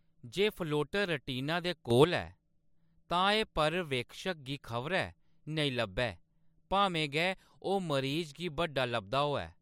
जे floater retina दे कोल ऐ, तां एह्‌‌ पर्यवेक्षक गी खबरै नेईं लब्भै , भामें गै ओह्‌‌ मरीज गी बड्डा लभदा होऐ।